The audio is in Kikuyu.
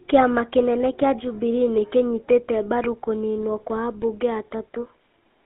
Kĩama kĩnene kĩa Jubilee nĩ kĩanyitĩte mbaru kũniinwo kwa ambunge atatũ ,